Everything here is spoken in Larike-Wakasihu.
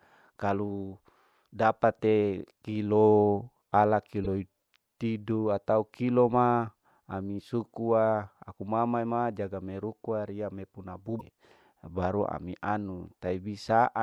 kalu dapate kilo ala kiloi tidua tau kilo ma ami sukuwa aku mama mati jaga merukua riya mekuna kubure, baru ami anu tai bisa